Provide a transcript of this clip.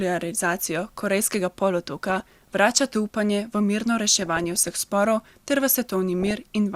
denuklearizacijo Korejskega polotoka, vračata upanje v mirno reševanje vseh sporov ter v svetovni mir in